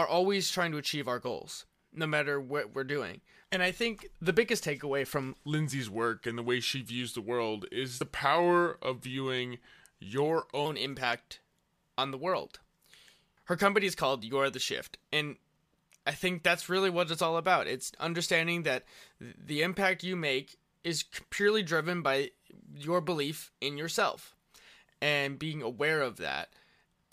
always trying to achieve our goals no matter what we're doing. And I think the biggest takeaway from Lindsey's work and the way she views the world is the power of viewing your own impact on the world her company is called You're the Shift. And I think that's really what it's all about. It's understanding that the impact you make is purely driven by your belief in yourself and being aware of that.